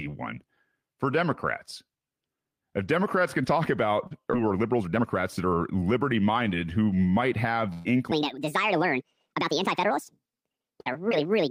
one for Democrats. If Democrats can talk about, or who are liberals or Democrats that are liberty minded, who might have inkling that desire to learn about the anti federalists, a really, really